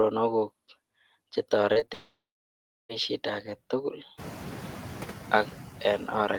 choronokuk chetoreti imii shida aketukul ak en oor